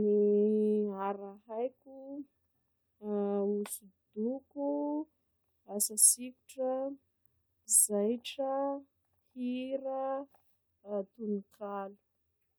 Karazany art haiko: hosodoko, asa sikotra, zaitra, hira, tononkalo.